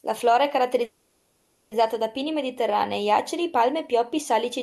La flora è caratterizzata da pini mediterranei, aceri, palme, pioppi, salici e